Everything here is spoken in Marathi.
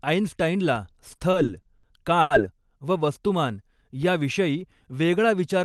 आइन्स्टाईनला स्थल, काल व वस्तुमान याविषयी वेगळा विचार